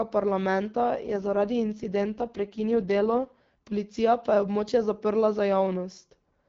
parlamenta je zaradi incidenta prekinil delo, policija pa je območje zaprla za javnost.